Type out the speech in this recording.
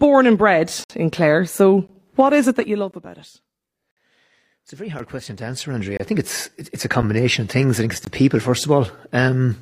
born and bred in Clare. So what is it that you love about it? It's a very hard question to answer, Andrea. I think it's it's a combination of things. I think it's the people, first of all. Um,